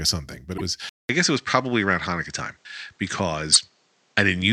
something, but it was, I guess it was probably around Hanukkah time because I didn't use